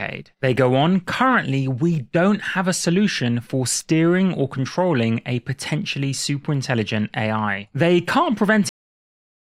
decade. They go on, currently we don't have a solution for steering or controlling a potentially superintelligent AI. They can't prevent